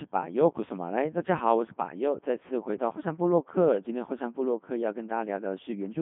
巴尤，马来。大家好，我是巴尤，再次回到后山部落客。今天后山部落客要跟大家聊的是原住